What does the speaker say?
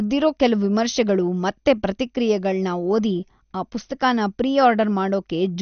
ಬರ್ದಿರೋ ಕೆಲ್ವು ವಿಮರ್ಶೆಗಳು ಮತ್ತೆ ಪ್ರತಿಕ್ರಿಯೆಗಳ್ನ ಓದಿ ಆ ಪುಸ್ತಕನ ಪ್ರೀ ಆರ್ಡರ್ ಮಾಡೋಕೇ